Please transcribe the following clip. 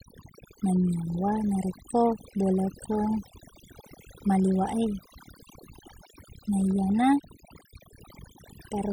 mannyawa narekko bolokeng malliweq e. Naiyana